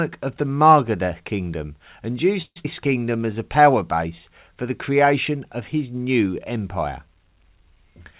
of the Magadha kingdom and used this kingdom as a power base for the creation of his new empire.